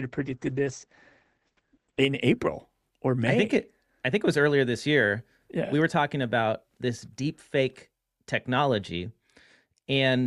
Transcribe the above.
have predicted this in April or May. I think it, I think it was earlier this year. Yeah. We were talking about this deep fake technology and